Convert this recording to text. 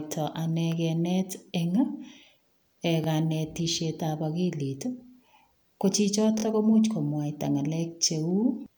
anegeen kinet ii en kanetisheet ab akilit ii ko chichotoon komuuch komwaita ngaleek che uu